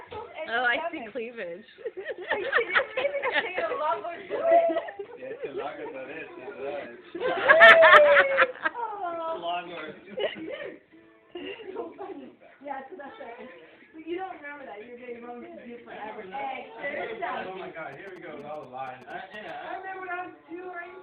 Oh, I see cleavage. I see cleavage. Yeah, it's a lot of that is. Hey, oh my God, here we go with all the lies. I, uh, yeah. I remember when I was two or eight,